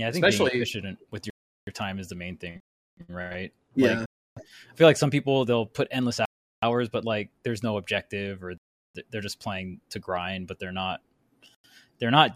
yeah i think especially being efficient with your time is the main thing right like, yeah i feel like some people they'll put endless hours but like there's no objective or they're just playing to grind but they're not they're not